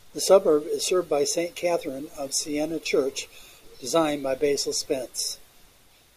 The suburb is served by Saint Catherine of Siena church, designed by Basil Spence.